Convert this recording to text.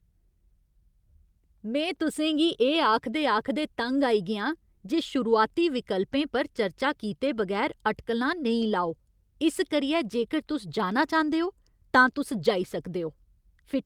में तुसें गी एह् आखदे आखदे तंग आई गेआं जे शुरुआती विकल्पें पर चर्चा कीते बगैर अटकलां नेईं लाओ, इस करियै जेकर तुस जाना चांह्दे ओ तां तुस जाई सकदे ओ।